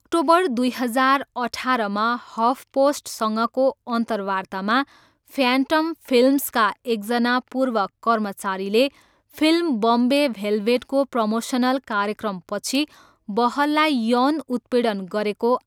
October दुई हजार अठारमा हफपोस्टसँगको अन्तर्वार्तामा फ्यान्टम फिल्म्सका एकजना पूर्व कर्मचारीले फिल्म बम्बे भेलभेटको प्रमोसनल कार्यक्रमपछि बहललाई यौन उत्पीडन गरेको